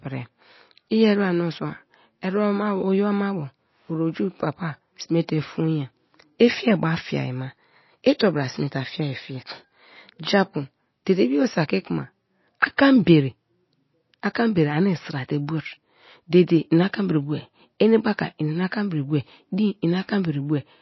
prii iyeri ba minsi erem mabo oyiboma bo oju papa sme te fon-e i fie be a fiai mai to bra sme te a fiai fie? Japu dede bio saki kuma akambere akambere ani en sra te bue dede en akambere bue enebaka en akambere bue, dei en akambere bue